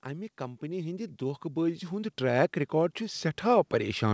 امہ کمپنی ہنٛدِ دھوکہٕ بٲزی ہُند ٹریک ریکارڈ چھ سیٹھاہ پریشان کن۔